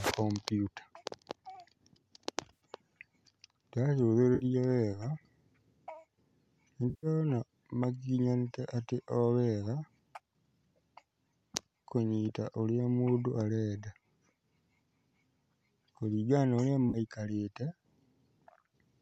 kompiuta. Ndacũthĩrĩria wega, nĩ ndĩrona magiginyanĩte atĩ o wega, kũnyita ũrĩa mũndũ arenda, kũringana na ũrĩa maikarĩte,